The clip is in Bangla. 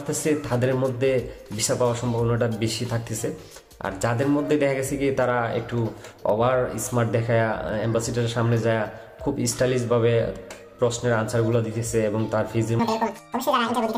পারতেছে তাদের মধ্যে ভিসা পাওয়ার সম্ভাবনাটা বেশি থাকতেছে আর যাদের মধ্যে দেখা গেছে কি তারা একটু ওভার স্মার্ট দেখায় অ্যাম্বাসিডারের সামনে যায় খুব স্টাইলিশভাবে প্রশ্নের আনসারগুলো দিতেছে এবং তার ফিজের মধ্যে এরকম অবশ্যই যারা ইন্টারভিউ